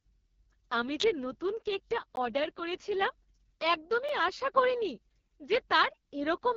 আমি যে নতুন কেকটা অর্ডার করেছিলাম, একদমই আশা করিনি যে তার এরকম